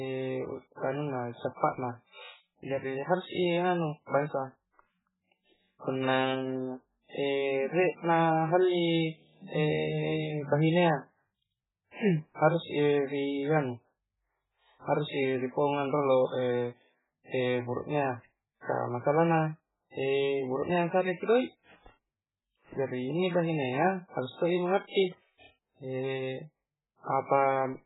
anunna cappana, jari harus i anganu, bangsa punna riek na halli, bahinea, harus, i ri anu, harus ripoangngang rolo, buruknea, ka masalahna buruknea sareki doik, jari inni bahinea harus todo i mengerti, apa